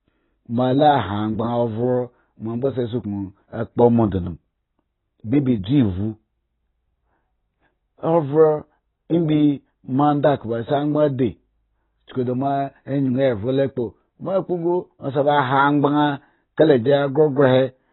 mo la ha angba ovro a kpo mo di dmu ovro mbi mo andukubu a se anghan lodi chuku damo yin evro lo kpo mo kpo gu sebaha angban kla ji grogrohe